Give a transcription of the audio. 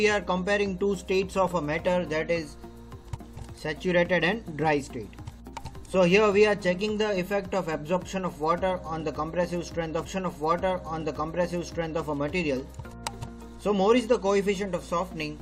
we are comparing two states of a matter that is saturated and dry state. So here we are checking the effect of absorption of water on the compressive strength of a material. So more is the coefficient of softening,